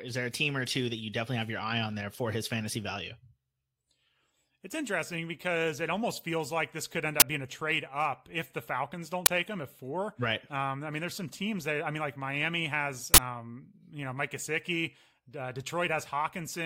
is there a team or two that you definitely have your eye on there for his fantasy value? It's interesting because it almost feels like this could end up being a trade up if the Falcons don't take him at four. Right. Um, I mean, there's some teams that I mean, like Miami has, um, you know, Mike Gesicki. Uh, Detroit has Hockenson.